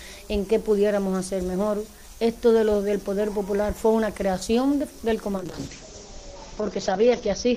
en qué pudiéramos hacer mejor. Esto de lo del Poder Popular fue una creación del comandante, porque sabía que así